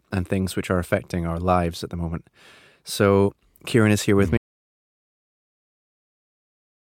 and things which are affecting our lives at the moment. So, Kieran is here with me.